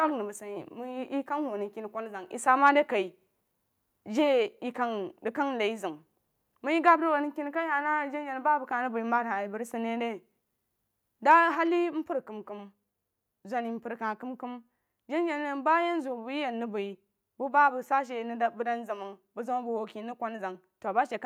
dəng nah bəng sah ma di kai jei ye kəng rig kəng nai zeun məng yi gbam rig wuh nəng keni kai hah nah jana jana ba bəng kah bəi bəng mari hah bəng rig sid ni ri da hali mpər kam kam zuni mpər kah kam kam janajana ba hanzu bəng rig yeh ya mrig bəi bo ba sa she bəng dnn zem məng bəng zam a bəng wuh ken rig kuna̍ azang to ba she